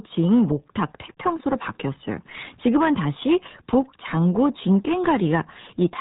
징, 목탁, 태평소로 바뀌었어요. 지금은 다시 북, 장구, 징, 꽹가리가 이 타,